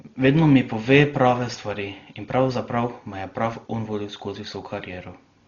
Vedno mi pove prave stvari in pravzaprav me je prav on vodil skozi vso kariero.